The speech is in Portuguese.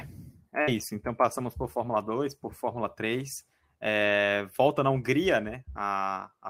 é isso. Então passamos por Fórmula 2, por Fórmula 3. É, volta na Hungria, né? A, a